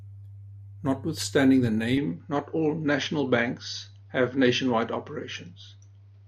Notwithstanding the name, not all "national banks" have nationwide operations.